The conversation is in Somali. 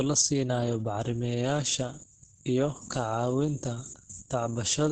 la siinayo bacrimiyeyaasha iyo ka caawinta tacbashada